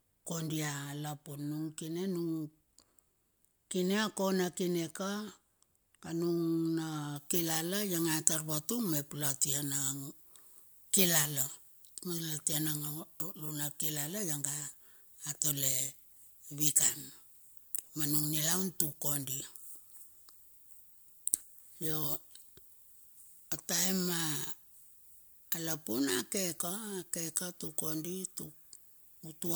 Kondi a lapun nung kine nung kine a kona kine ka. Anung na kilala iong atar vatung mep latia na kilala. Nung latia nangaulu na kilala iong a tole, vikan, ma ning nilaun tukodi. Io a taem a lapun a keka ake ka tuk kondi. Tuk